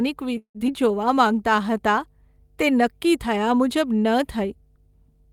વિધિ જોવા માંગતા હતા તે નક્કી થયા મુજબ ન થઈ.